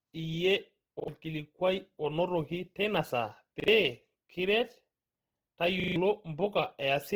iyie olkilikuai onotoki teina saape pee kiret tayiolo mpuka e